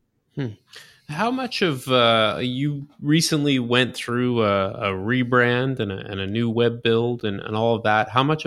Hmm. How much of uh, you recently went through a, a rebrand and a, and a, new web build and, and, all of that? How much